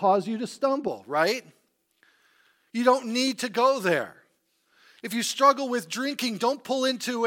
cause you to stumble, right? You don't need to go there. If you struggle with drinking, don't pull into